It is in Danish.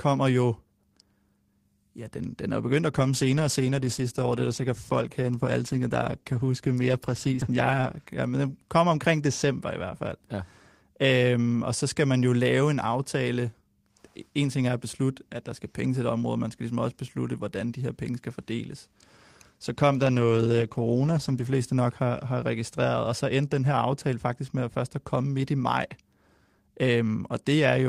kommer jo ja, den, den er jo begyndt at komme senere og senere de sidste år. Det er der sikkert folk herinde på alting, der kan huske mere præcist end jeg. Ja, men den kommer omkring december i hvert fald. Ja. Øhm, og så skal man jo lave en aftale. En ting er at beslutte, at der skal penge til et område. Man skal ligesom også beslutte, hvordan de her penge skal fordeles. Så kom der noget øh, corona, som de fleste nok har, har registreret, og så endte den her aftale faktisk med at først at komme midt i maj. Øhm, og det er